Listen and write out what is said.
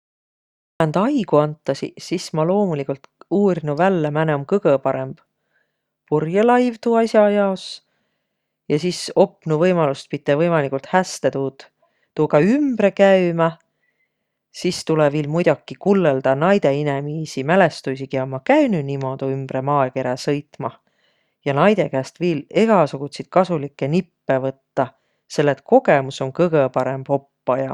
küländ aigu antasiq, sis ma loomuligult uurnuq vällä, määne om kõgõ parõmb purjõlaiv tuu as'a jaos ja sis opnuq võimalust pite võimaligult häste tuud, tuuga ümbre käümä. Sis tulõ viil muidoki kullõldaq naidõ inemiisi mälestüisi, kiä ommaq käünüq niimuudu ümbre maakerä sõitmah ja naidõ käest viil egäsugutsit kasulikkõ nippe võttaq, selle et kogõmus om kõgõ parõmb oppaja.